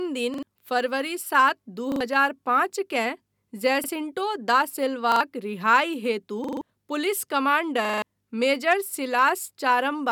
शनिदिन, फरवरी सात, दू हजार पाँच केँ जैसिंटो दा सिल्वाक रिहाइ हेतु police commander major Silas Charamba